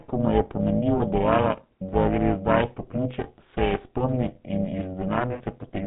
ko mu je pomenljivo dejala, da gre zdaj po ključe, se je spomnil in iz denarnice potegnil